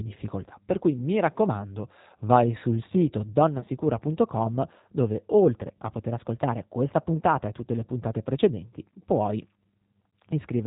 difficoltà. Per cui mi raccomando, vai sul sito donnasicura.com dove oltre a poter ascoltare questa puntata e tutte le puntate precedenti, puoi iscriverti